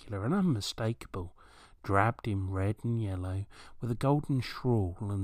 and unmistakable, drabbed in red and yellow, with a golden shrawl and